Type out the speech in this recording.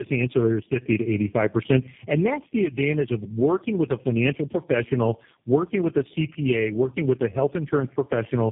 answer is 50 to 85%. And that's the advantage of working with a financial professional, working with a CPA, working with a health insurance professional